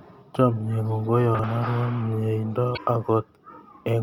Chomye ng'ung' ko yoni aro myeindo angot eng'